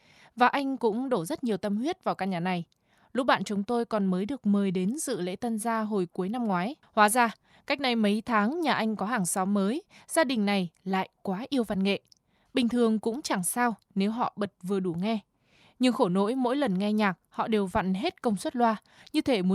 Và anh cũng đổ rất nhiều tâm huyết vào căn nhà này. Lúc bạn chúng tôi còn mới được mời đến dự lễ tân gia hồi cuối năm ngoái. Hóa ra, cách này mấy tháng nhà anh có hàng xóm mới, gia đình này lại quá yêu văn nghệ. Bình thường cũng chẳng sao nếu họ bật vừa đủ nghe. Nhưng khổ nỗi mỗi lần nghe nhạc, họ đều vặn hết công suất loa, như thể muốn